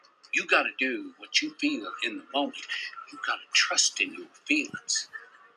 you got to do what you feel in the moment. You got to trust in your feelings.